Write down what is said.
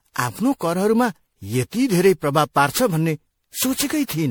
आफ्नो करहरूमा यति धेरै प्रभाव पार्छ भन्ने सोचेकै थिइनँ।